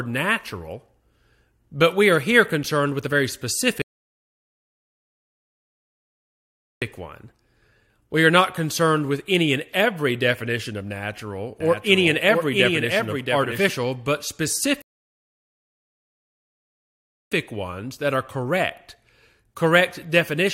natural, but we are here concerned with a very specific one. We are not concerned with any and every definition of natural or any and every definition of artificial, but specific ones that are correct, correct definitions